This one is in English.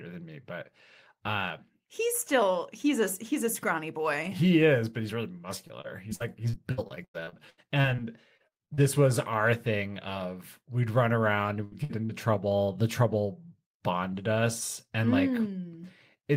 than me, but uh, he's still he's a he's a scrawny boy. He is, but he's really muscular. He's like he's built like Zeb, and this was our thing of we'd run around, we'd get into trouble. The trouble bonded us, and like mm.